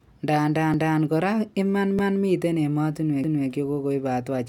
Ndadan kora ko iman miten emetuswek chekokoip hatua